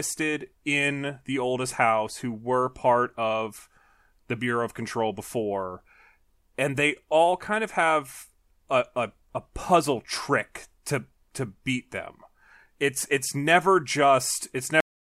existed in the Oldest House who were part of the Bureau of Control before. And they all kind of have a, a, a puzzle trick to to beat them it's it's never just it's never just